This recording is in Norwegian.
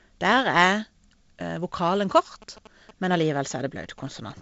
Der er vokalen kort, men allikevel så er det blaut konsonant.